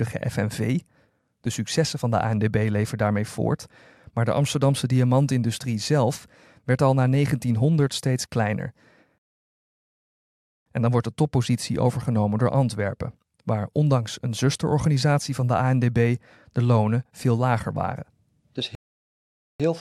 huidige FNV. De successen van de ANDB leveren daarmee voort, maar de Amsterdamse diamantindustrie zelf werd al na 1900 steeds kleiner. En dan wordt de toppositie overgenomen door Antwerpen, waar ondanks een zusterorganisatie van de ANDB de lonen veel lager waren. Dus heel veel